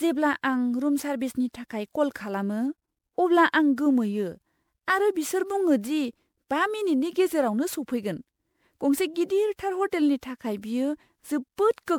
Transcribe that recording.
जेब्ला आं रुम सार्भिसनि थाखाय कल खालामो, अब्ला आं गोमोयो आरो बिसोर बुङो दि बा मिनिटनि गेजेरावनो सौफैगोन। गंसे गिदिरथार ह'टेलनि थाखाय बेयो जोबोद